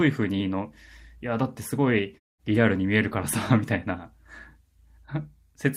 ういう風にいいのいや、だってすごいリアルに見えるからさ、みたいな。説